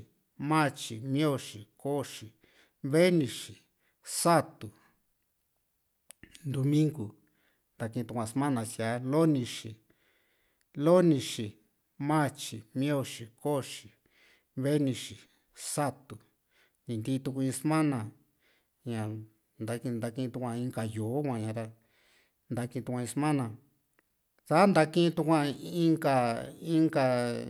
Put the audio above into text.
matyi mioxi koxi venixi satu numingu ntaki tua sumana siaa lonixi, matyi, mioxi, koxi, venixi, satu ni ntii tu in sumana ña ni natkii tuá inka yó´o kua´ña ra ntakitua in sumana sa ntakitua inka inka